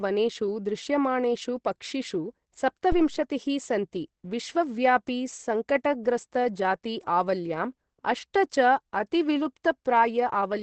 वनेषु दृश्यमाणेषु पक्षिषु सप्तविंशतिः सन्ति विश्वव्यापि संकटग्रस्त जाति आवल्यां, अष्ट च अतिविलुप्तप्राय